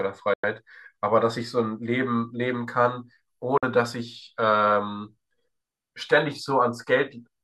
Freiheit. Aber dass ich so ein Leben leben kann, ohne dass ich ähm, ständig so ans Geld